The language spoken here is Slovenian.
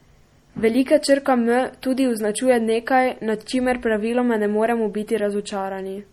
Velika črka M tudi označuje nekaj, nad čimer praviloma ne moremo biti razočarani.